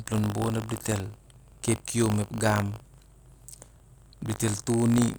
ep nen bun ap dit el kep kium ep gam, dit el tuni,